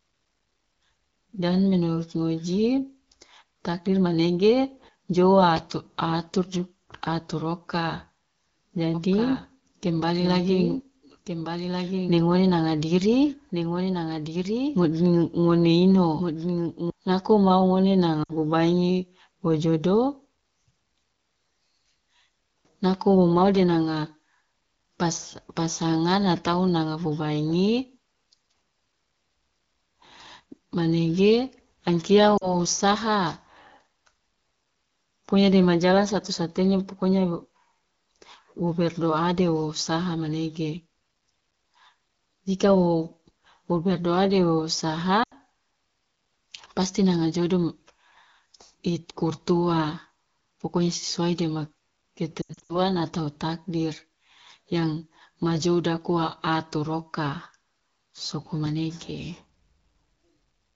dan menurut ngoji, takdir manege jou a- atu- atur jug a atur oka, jadi kembali lagi de ngone nanga diri, ngo- ngone ino, nako mau ngone nanga bobaingi wo jodoh nako wo mau de nanga pas- pasangan atau nanga bobaingi manege angkia usaha, pokonya dema jalan satu satunya pokonya w- wo berdoa de wo berusaha manege, jika wo wo berdoa de wo usaha pasti nanga jodoh i kurtu ua, pokonya sesuai dema ketentuan atau takdir yang ma jou daku a- atur oka, soko manege.